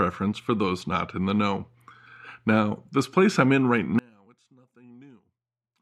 reference for those not in the know. Now, this place I'm in right now, it's nothing new.